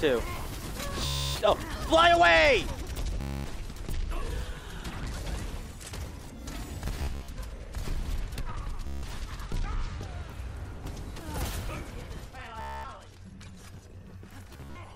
too. Oh, fly away!